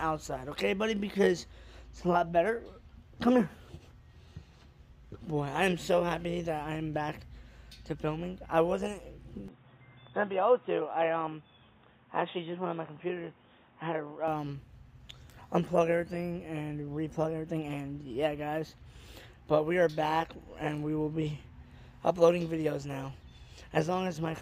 outside, okay, buddy? Because it's a lot better. Come here. Boy, I am so happy that I am back to filming. I wasn't gonna be able to. I um actually just went on my computer. I had to um unplug everything and replug everything, and yeah, guys. But we are back, and we will be uploading videos now. As long as my